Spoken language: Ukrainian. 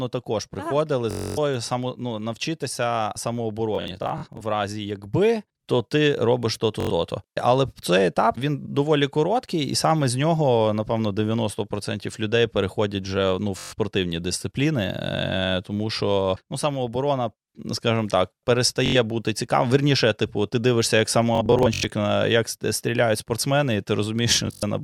також приходили так. метою само, ну, навчитися самообороні, та? в разі якби. То ти робиш то-то, то-то. Але цей етап він доволі короткий, і саме з нього, напевно, 90% людей переходять вже ну, в спортивні дисципліни, е, тому що ну, самооборона скажімо так, перестає бути цікавим. верніше, типу, ти дивишся як самооборонщик, е, як стріляють спортсмени, і ти розумієш, що це